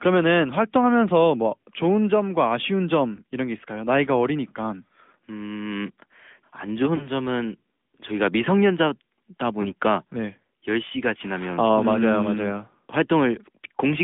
그러면은 활동하면서 뭐 좋은 점과 아쉬운 점 이런 게 있을까요? 나이가 어리니까. 음, 안 좋은 점은 저희가 미성년자다 보니까 네. 10시가 지나면 아, 음. 맞아요. 맞아요. 활동을 공식적인